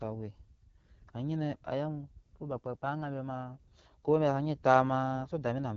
sawe anyi nɛ kaya mu ko bakpe saka baanŋa mu ko owɛ be sa se tapma zudumi na